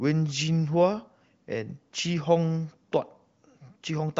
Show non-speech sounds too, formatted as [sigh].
Wen Jinhua and Chee Hong [unintelligible] Chee Hong